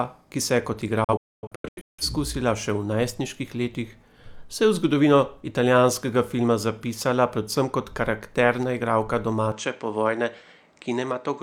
ki se je kot igralka prvič preizkusila še v najstniških letih, se je v zgodovino italijanskega filma zapisala predvsem kot karakterna igralka domače povojne kinematografije.